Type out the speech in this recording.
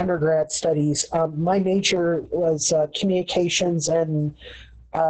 undergrad studies. Um, my major was uh, communications and